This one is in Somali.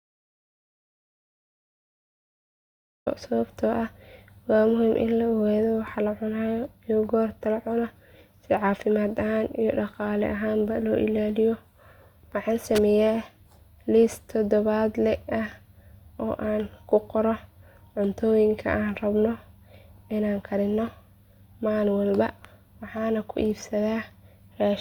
sababtoo ah waa muhiim in la ogaado waxa la cuno iyo goorta la cuno si caafimaad ahaan iyo dhaqaale ahaanba loo ilaaliyo waxaan sameeyaa liis toddobaadle ah oo aan ku qorayo cunnooyinka aan rabno inaan karino maalin walba waxaana ku iibsadaa